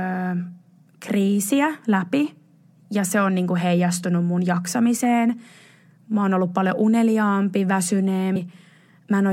ö, kriisiä läpi ja se on niin kuin heijastunut mun jaksamiseen. Mä oon ollut paljon uneliaampi, väsyneempi – Mä en ole